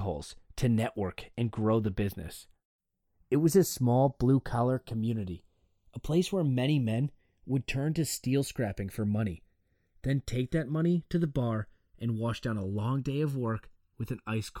holes to network and grow the business. It was a small blue collar community, a place where many men would turn to steel scrapping for money, then take that money to the bar and wash down a long day of work with an ice